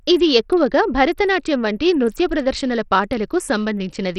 ఇది ఎక్కువగా భరతనాట్యం వంటి నృత్య ప్రదర్శనల పాటలకు సంబంధించినది.